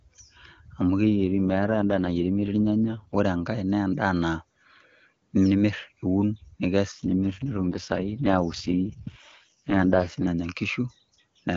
endaa nayieri metii irnyanya. Ore enkaei iun irnyanya nilo amir nitum impisai. Ebdaa sii nanya inkishu.